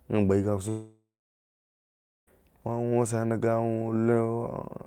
nha ba ygi kso ŋwo si endhga ŋwo lu